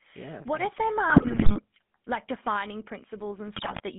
Yeah. What are some um like defining principles and stuff that